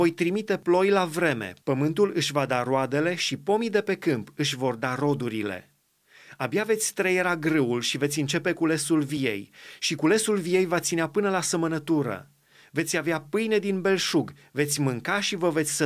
voi trimite ploi la vreme, pământul își va da roadele și pomii de pe câmp își vor da rodurile. Abia veți trăiera grâul și veți începe culesul viei, și culesul viei va ținea până la sămănătură. Veți avea pâine din belșug, veți mânca și vă veți